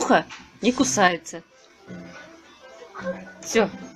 муха не кусается. Все.